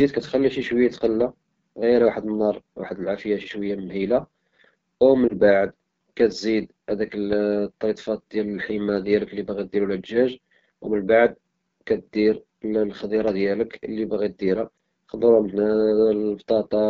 وكتخليه شوية فوق العافية شوية مهيلة كيتقلى ومن بعد كدزيد الطريفات د اللحم أو الدجاج ومن بعد كدير الخضيرة ديالك لي باغي ديرها البطاطا